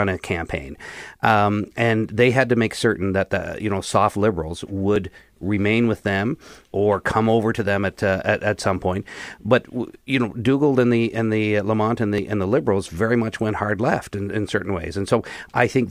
a campaign, um, and they had to make certain that the you know soft liberals would remain with them or come over to them at uh, at, at, some point. But you know, Dugald and the and the uh, Lamont and the and the Liberals very much went hard left in, in certain ways, and so I think